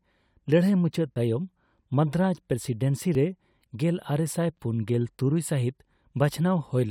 ᱞᱟᱹᱲᱦᱟᱹᱭ ᱢᱩᱪᱟᱹᱫ ᱛᱟᱭᱚᱢ, ᱢᱟᱫᱽᱫᱨᱟᱡᱽ ᱯᱨᱮᱥᱤᱰᱮᱱᱥᱤ ᱨᱮ ᱜᱮᱞᱟᱨᱮᱥᱟᱭ ᱯᱩᱱᱜᱮᱞ ᱛᱩᱨᱩᱭ ᱥᱟᱹᱦᱤᱛ ᱵᱟᱪᱷᱱᱟᱣ ᱦᱳᱭ